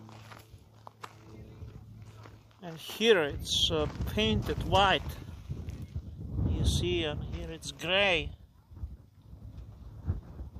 and here it's uh, painted white you see and here it's gray